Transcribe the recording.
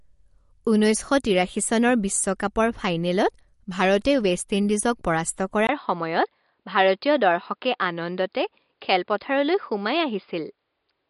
উনৈছ শ তিৰাশী চনৰ বিশ্বকাপৰ ফাইনেলত ভাৰতে ৱেষ্ট ইণ্ডিজক পৰাস্ত কৰাৰ সময়ত ভাৰতীয় দৰ্শকে আনন্দতে খেলপথাৰলৈ সোমাই আহিছিল।